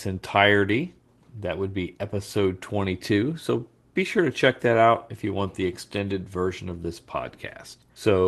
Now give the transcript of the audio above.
entirety. That would be episode 22. So be sure to check that out if you want the extended version of this podcast. So,